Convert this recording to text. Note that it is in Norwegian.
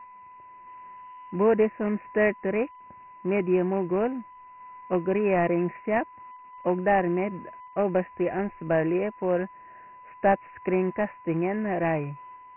Både som styrtrik mediemogul og regjeringssjef, og dermed øverste ansvarlige for statskringkastingen RAI.